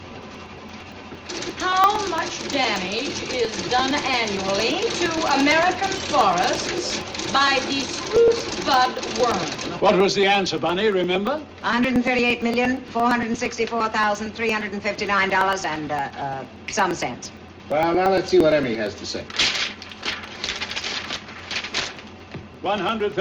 How much damage is done annually to American forests the spruce bud worm. What was the answer, Bunny? Remember? $138,464,359 and uh, uh, some cents. Well, now let's see what Emmy has to say.